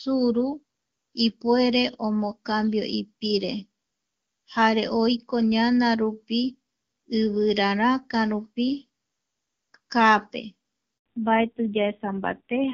mbasuru ipuere omocambio ipire, jare oiko ñanarupi ivirara karup, kaape, mbaeti yaesa mbaté